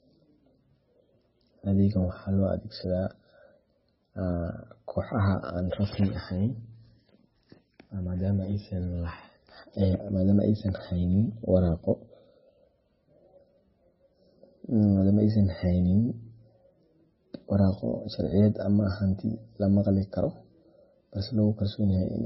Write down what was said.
Adeeggan waxaa loo adeegsadaa kooxaha aan rasmi ahayn, maadaama aysan haynin waraaqo sharciyeed ama hanti la maqli karo, balse lagu kalsoon yahay in